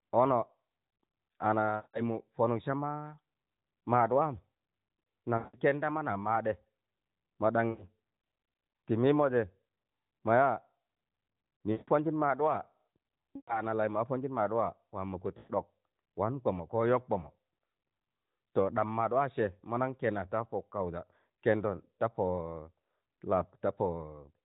ọnọ ana laịmụ pọnụk sama madwaan nam kẹn da mana maadẹ maɗanyị tị mịịmọjẹ mọya mịnị pọnjịn maadwa ana lai wa ponjin maadwa waam mọ kọtẹ ɗọk wan kọmọ ko yọg kbọmọ ọ to ɗam maadwaa sẹ mọnọn kẹna ta pọ kaụja kẹndọn ta pọ la ta pọ